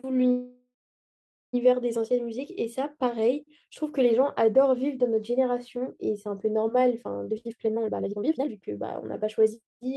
l'univers des anciennes musiques. Et ça, pareil, je trouve que les gens adorent vivre dans notre génération et c'est un peu normal, enfin, de vivre pleinement euh, bah, la vie qu'on vit au final, vu que bah, on n'a pas choisi et